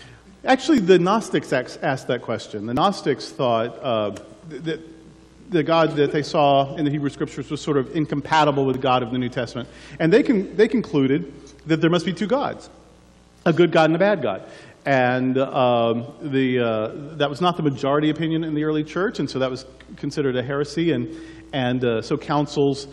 Actually, the Gnostics asked that question. The Gnostics thought uh, that the God that they saw in the Hebrew Scriptures was sort of incompatible with the God of the New Testament. And they, con- they concluded that there must be two gods a good God and a bad God. And um, the, uh, that was not the majority opinion in the early church, and so that was considered a heresy. And, and uh, so councils